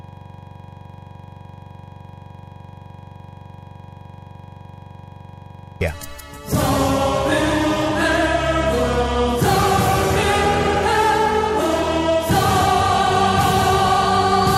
क्या